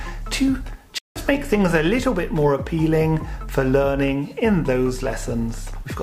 to just make things a little bit more appealing for learning in those lessons. We've got